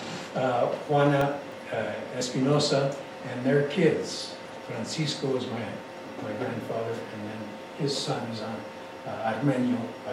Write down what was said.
uh, Juana uh, Espinosa, and their kids. Francisco is my, my grandfather, and then his son is on, uh, Armenio